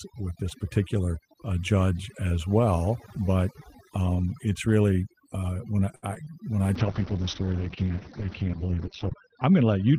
with this particular uh, judge as well. But um, it's really uh, when I when I tell people this story, they can't they can't believe it. So I'm going to let you